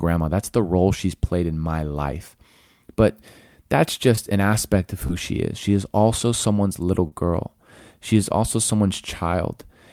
grandma. That's the role she's played in my life. But that's just an aspect of who she is. She is also someone's little girl, she is also someone's child.